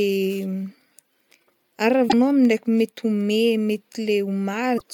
ary raha volagninao ndraiky mety ho me- mety le ho marigna